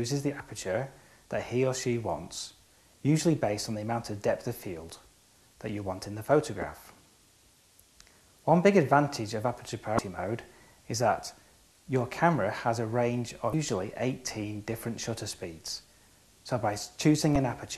the aperture that he or she wants, usually based on the amount of depth of field that you want in the photograph. One big advantage of aperture priority mode is that your camera has a range of usually 18 different shutter speeds so by choosing an aperture,